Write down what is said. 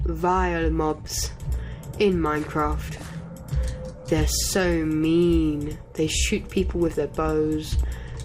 vile mobs in Minecraft. They're so mean. They shoot people with their bows,